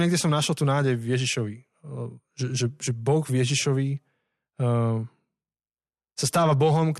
niekde som našiel tú nádej v Ježišovi, eh, že, že, že Boh v Ježišovi ehm, sa stáva Bohom,